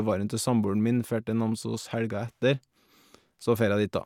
til samboeren min fær til Namsos helga etter, så farer jeg dit da.